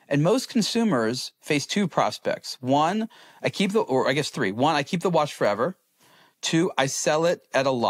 And most consumers face two prospects. One, I keep the, or I guess three. One, I keep the watch forever. Two, I sell it at a